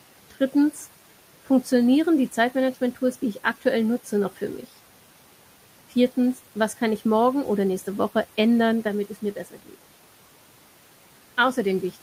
Drittens, funktionieren die Zeitmanagement-Tools, die ich aktuell nutze, noch für mich? Viertens, was kann ich morgen oder nächste Woche ändern, damit es mir besser geht? Außerdem wichtig,